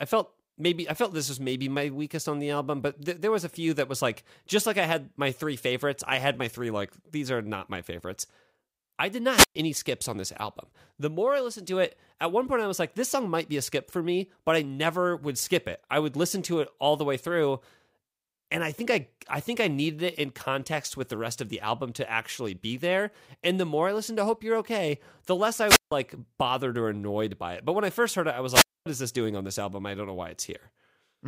I felt maybe I felt this was maybe my weakest on the album, but th- there was a few that was like just like I had my three favorites. I had my three like these are not my favorites. I did not any skips on this album. The more I listened to it, at one point I was like, this song might be a skip for me, but I never would skip it. I would listen to it all the way through and I think I I think I needed it in context with the rest of the album to actually be there. And the more I listened to Hope You're Okay, the less I like bothered or annoyed by it. But when I first heard it, I was is this doing on this album? I don't know why it's here.